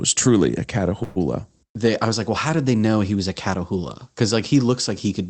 was truly a Catahoula they I was like, well, how did they know he was a Catahoula? Because like he looks like he could